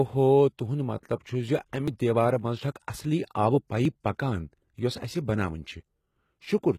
اوہو ، تہنٛد مطلب چھٗ زِ امہِ دیوارٕ منٛزِ چھِ اکھ اصلی آبہٕ پایپ پکان یۄس اسہ بناوٕنۍ چھےٚ ۔ شٗکر